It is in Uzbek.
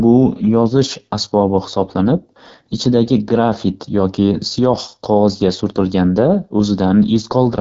bu yozish asbobi xisoblanib ichidagi grafit yoki siyoh qog'ozga surtilganda o'zidan iz qoldiradi